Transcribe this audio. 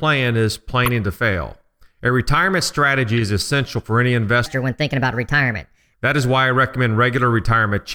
plan is planning to fail. A retirement strategy is essential for any investor when thinking about retirement. That is why I recommend regular retirement